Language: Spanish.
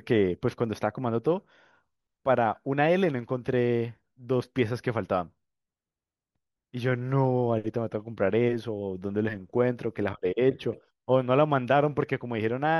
porque, pues, cuando estaba acomodando todo, para una L no encontré dos piezas que faltaban. Y yo, no, ahorita me tengo que comprar eso, o dónde los encuentro, qué las habré hecho, o no la mandaron porque como dijeron, ah,